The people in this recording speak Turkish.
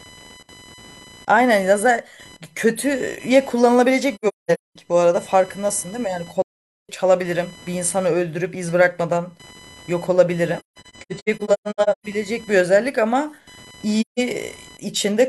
Aynen ya za- kötüye kullanılabilecek bir özellik. Bu arada farkındasın değil mi? Yani kolayca çalabilirim. Bir insanı öldürüp iz bırakmadan yok olabilirim. Kötüye kullanılabilecek bir özellik ama iyi içinde